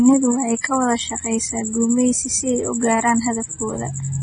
Shinnidu waxay ka wada shaqeysaa gumeysi si ay u gaaraan hadafkooda.